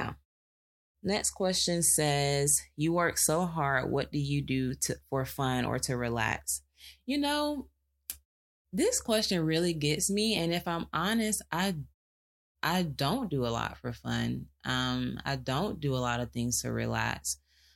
Next question says, "You work so hard. What do you do to, for fun or to relax?" You know, this question really gets me, and if I'm honest, I I don't do a lot for fun. Um, I don't do a lot of things to relax.